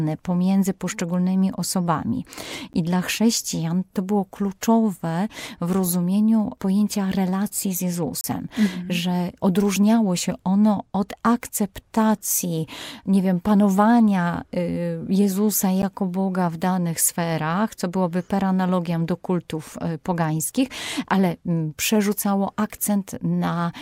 pomiędzy poszczególnymi osobami. I dla chrześcijan to było kluczowe w rozumieniu pojęcia relacji z Jezusem, mhm. że odróżniało się ono od akceptacji, nie wiem, panowania e, Jezusa jako Boga w danych sferach, co byłoby per analogiam do kultów e, pogańskich, ale mm, przerzucało akcję akcent na